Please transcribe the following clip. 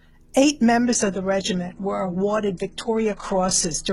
Eight members of the Regiment were awarded Victoria Crosses during